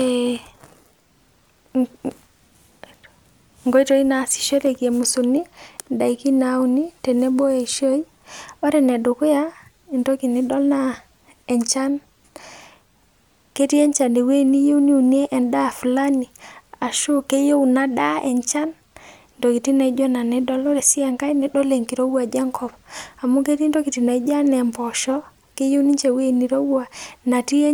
nkoitoi naasishore emusuni ndakin nauni tenebo eishoi na ore enedukuya na ore entoki nidol naenchan ketii inakop enchan ntokitin naijo nona idil ore si enkae idol enkirowuaj enkop amu ore ntokitin naijo mpoosho keyieu ninche ewoi nairowua nemetii